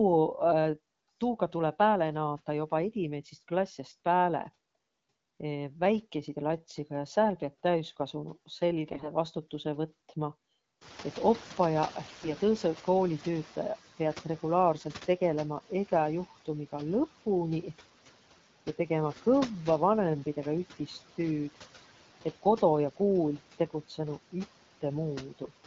Tuu tuuga tulõ pääle naadaq joba edimäidsist klassõst pääle, väikeiside latsiga ja sääl piät täüskasunuq selgehe vastutusõ võtma. Et oppajaq ja tõõsõq kooli tüütäjäq piät regulaarsõlt tegelemä egä juhtumiga lõpuni ja tegemä kõvva vanõmbidõga ütistüüd, et kodo ja kuul tegutsõnuq üttemuudu.